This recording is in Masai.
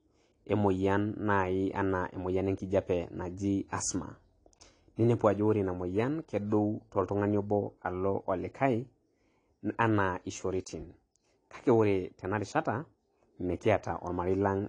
emoyian nai ena emoyian enkijape naaji asma neinepu ajo ore ina moyian na kedou toltungani oboo alo olikae ena ishoritin, kake ore tena rishata mikiata olmarei lang